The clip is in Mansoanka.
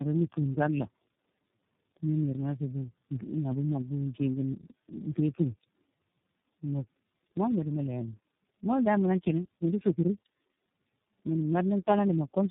ringi fune ka loo. Miine niirma la sa bu-nf-ma bumi a bhuu jingi-m-nfé fune; muck. Mo la mu di mu lééni, mo la dan mu la jini mu di sufiri buru mmoodena thalano di mu kunsuma,